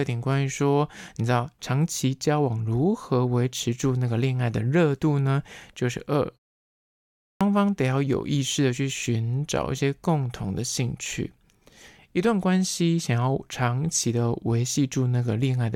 二点，关于说，你知道长期交往如何维持住那个恋爱的热度呢？就是二，双方得要有意识的去寻找一些共同的兴趣。一段关系想要长期的维系住那个恋爱的